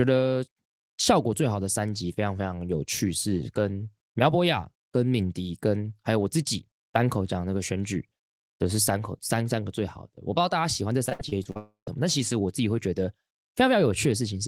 得。效果最好的三集非常非常有趣，是跟苗博雅、跟敏迪、跟还有我自己单口讲那个选举的是三口三三个最好的。我不知道大家喜欢这三集的主要什么，但其实我自己会觉得非常非常有趣的事情是